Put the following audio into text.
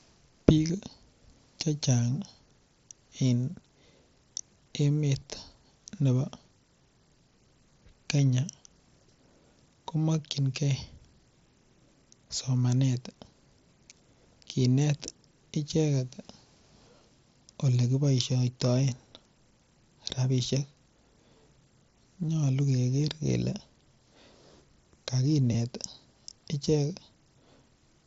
Piik chechang eng' emet nepo Kenya komakchingei somanet kiinet icheket ole kipoistoen rapishek nyolu keger kele kagiinet ichek